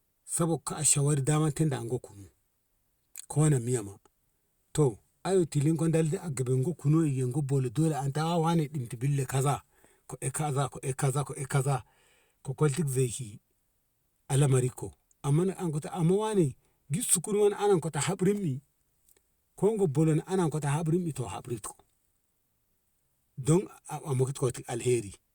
sa bokka shawar dama tinda ango konni kwanan miyan ma to ai tilinko dal di a gaman kununyo yongo bonni dole an ta wane ɗinmta billa kaza ko`e kaza ko`e kaza ko`e kaza ko kolti zeishi a lamarik ko amma na anko ta amma wane gissu kur ana ta hamrim i kongo bolon anan ko hamrim i to hamrin ko don a mukkit ko alheri.